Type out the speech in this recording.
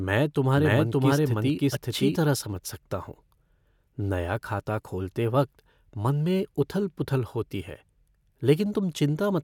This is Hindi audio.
मैं तुम्हारे मन की स्थिति अच्छी तरह समझ सकता हूँ। नया खाता खोलते वक्त मन में उथल पुथल होती है, लेकिन तुम चिंता मत